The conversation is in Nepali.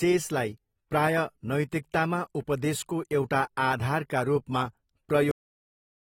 चेसलाई प्रायः नैतिकतामा उपदेशको एउटा आधारका रूपमा प्रयोग